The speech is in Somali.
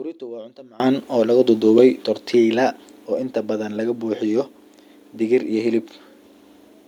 Burrito waa cunto macaan oo lagu duudduubay tortilla, oo inta badan laga buuxiyo digir iyo hilib.